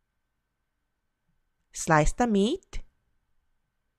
Slice the meat